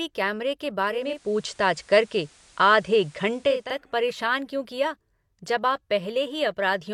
कैमरे के बारे में पूछताछ करके आधे घंटे तक परेशान क्यों किया, जब आप पहले ही अपराधियों